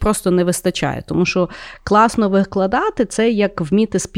просто не вистачає, тому що класно викладати це як вміти